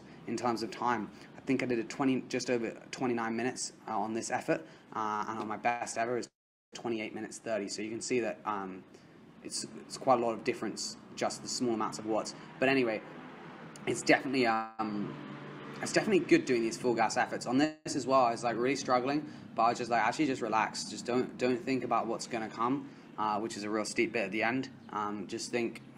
in terms of time. I think I did a 20 just over 29 minutes uh, on this effort, uh, and on my best ever is 28 minutes 30. So you can see that um, it's it's quite a lot of difference just the small amounts of watts. But anyway, it's definitely um, it's definitely good doing these full gas efforts. On this as well, I was like really struggling, but I was just like actually just relax, just don't don't think about what's gonna come, uh, which is a real steep bit at the end. Um, just think